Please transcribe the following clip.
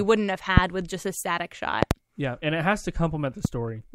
wouldn't have had with just a static shot. Yeah, and it has to complement the story,